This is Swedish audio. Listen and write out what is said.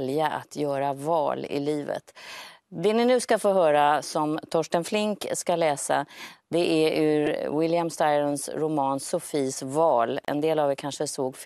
att göra val i livet. Det ni nu ska få höra, som Torsten Flink ska läsa det är ur William Styrons roman Sofies val. En del av er kanske såg